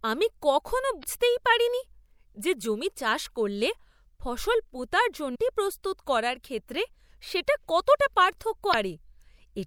আমি কখনও বুঝতেই পারিনি যে জমি চাষ করলে ফসল পোঁতার জন্য মাটি প্রস্তুত করার ক্ষেত্রে সেটা কতটা পার্থক্য পারে;